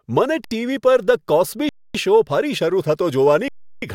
મને ટીવી પર "the Cosby show" ફરી શરૂ થતો જોવાની ઘણી